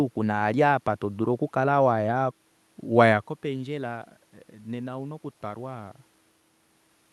kuna vali apa todulu okukala waya kopendjela nena ouna okutwalwa